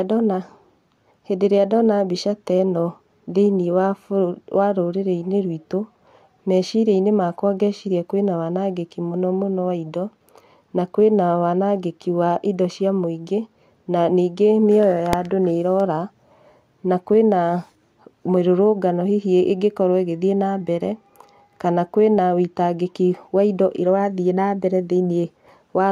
ĩrĩa ndona mbica ta ĩno thĩinĩe wa rũrĩrĩ-inĩ rwitũ, meciria-inĩ makwa ngeciria kwĩna wanagĩki mũno mũno wa indo, na kwĩna wanangĩki wa indo cia mũingĩ na ningĩ mĩoyo ya andũ nĩ ĩrora na kwĩna mĩrũrũngano hihi ĩngĩkorwo ĩgĩthĩe na mbere kana kwĩna wĩitangĩki wa indo ũrathĩe na mbere thĩinĩe wa